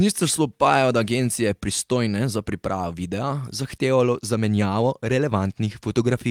Ministrstvo pa je od agencije, pristojne za pripravo videa, zahtevalo zamenjavo relevantnih fotografij.